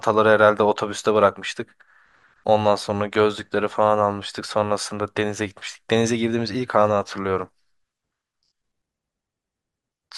çantaları herhalde otobüste bırakmıştık. Ondan sonra gözlükleri falan almıştık. Sonrasında denize gitmiştik. Denize girdiğimiz ilk anı hatırlıyorum.